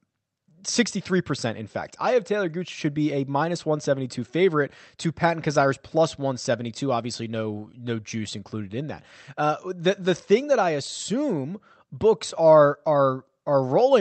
63%, in fact. I have Taylor Gooch should be a minus 172 favorite to Patton Kizzire's plus 172. Obviously, no no juice included in that. Uh, the the thing that I assume books are are are rolling